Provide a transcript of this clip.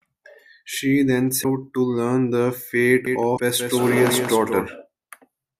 She then set out to learn the fate of Pastoria's daughter.